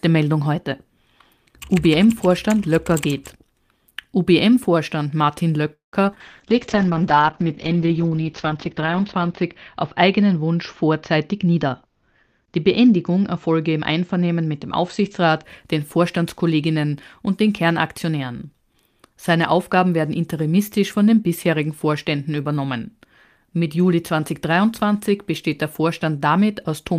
Meldung heute. UBM-Vorstand Löcker geht. UBM-Vorstand Martin Löcker legt sein Mandat mit Ende Juni 2023 auf eigenen Wunsch vorzeitig nieder. Die Beendigung erfolge im Einvernehmen mit dem Aufsichtsrat, den Vorstandskolleginnen und den Kernaktionären. Seine Aufgaben werden interimistisch von den bisherigen Vorständen übernommen. Mit Juli 2023 besteht der Vorstand damit aus